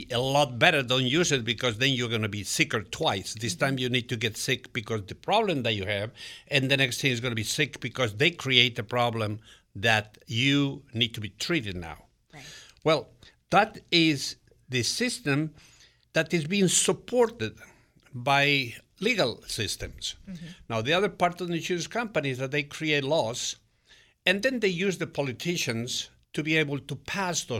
a lot better don't use it because then you're going to be sicker twice this mm-hmm. time you need to get sick because the problem that you have and the next thing is going to be sick because they create a problem that you need to be treated now right. well that is the system that is being supported by legal systems. Mm-hmm. Now, the other part of the insurance company is that they create laws and then they use the politicians to be able to pass those